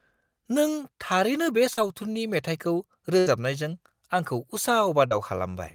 नों थारैनो बे सावथुननि मेथाइखौ रोजाबनायजों आंखौ उसाव-बादाव खालामबाय!